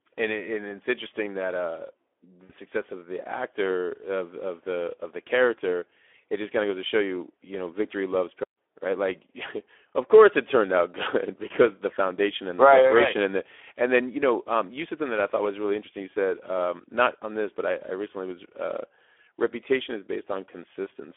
and and it's interesting that uh, the success of the actor of of the of the character, it just kind of goes to show you, you know, victory loves. right like of course it turned out good because the foundation and the right, preparation right. and the and then you know um, you said something that i thought was really interesting you said um, not on this but i, I recently was uh, reputation is based on consistency